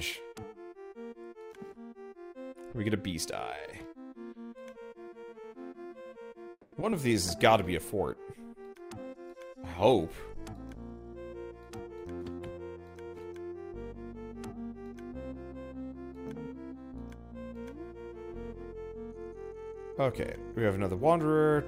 We get a beast eye. One of these has got to be a fort. I hope. Okay, we have another wanderer.